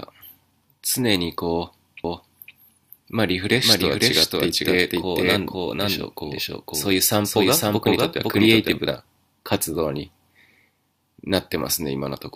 常にこうまあリフレッシュとは違っていてこうなんでしょうこうそういう散歩が僕にとってはクリエイティブな活動になってますね今のと